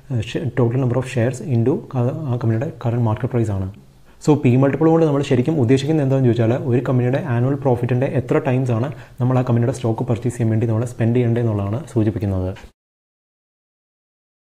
total number of shares into ആ കമ്പനിയുടെ current market price ആണ് സോ പി മൾട്ടിപ്പിൾ കൊണ്ട് നമ്മൾ ശരിക്കും ഉദ്ദേശിക്കുന്നത് എന്താണെന്ന് ചോദിച്ചാൽ ഒരു കമ്പനിയുടെ ആനുവൽ പ്രോഫിറ്റിൻ്റെ എത്ര ടൈംസ് ആണ് നമ്മൾ ആ കമ്പനിയുടെ സ്റ്റോക്ക് പർച്ചേസ് ചെയ്യാൻ വേണ്ടി നമ്മൾ സ്പെൻഡ് ചെയ്യേണ്ടത് എന്നുള്ളതാണ് സൂചിപ്പിക്കുന്നത് പി കുറിച്ച് ഞാൻ പ്രീവിയസ്ലി കുറച്ച് വീഡിയോസ്